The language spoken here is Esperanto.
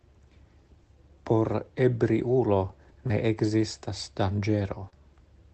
Por ebriulo ne ekzistas danĝero.